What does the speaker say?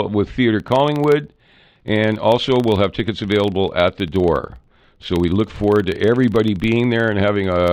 with Theater Collingwood. And also, we'll have tickets available at the door. So we look forward to everybody being there and having a,